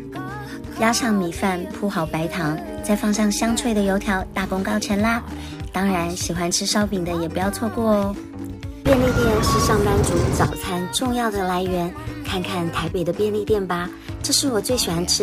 压上米饭，铺好白糖，再放上香脆的油条，大功告成啦。当然，喜欢吃烧饼的也不要错过哦。便利店是上班族早餐重要的来源，看看台北的便利店吧。这是我最喜欢吃